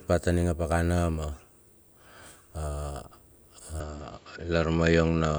pa ta ning a pakana ma me yong na